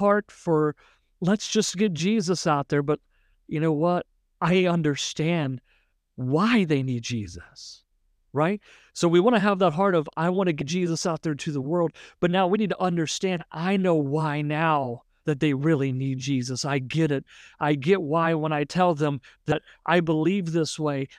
heart for let's just get Jesus out there, but you know what? I understand why they need Jesus, right? So we want to have that heart of, I want to get Jesus out there to the world, but now we need to understand, I know why now that they really need Jesus. I get it. I get why when I tell them that I believe this way.